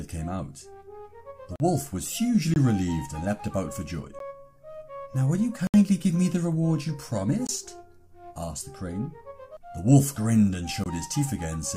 it came out. The wolf was hugely relieved and leapt about for joy. Now will you kindly give me the reward you promised? asked the crane. The wolf grinned and showed his teeth again,